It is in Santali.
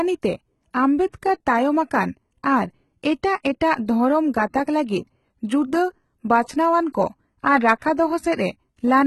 ᱛᱮ, ᱟᱢᱵᱮᱫᱠᱚᱨ ᱛᱟᱭᱚᱢ ᱟᱠᱟᱱ ᱟᱨ ᱮᱴᱟᱜ ᱮᱴᱟᱜ ᱫᱷᱚᱨᱚᱢ ᱜᱟᱸᱛᱟᱠ ᱞᱟᱹᱜᱤᱫ ᱡᱩᱫᱟᱹ ᱵᱟᱪᱷᱱᱟᱣᱟᱱᱠᱚ ᱟᱨ ᱨᱟᱠᱷᱟᱫᱚᱦᱚ ᱥᱮᱡ ᱮ ᱞᱟᱹᱱᱟᱹᱭ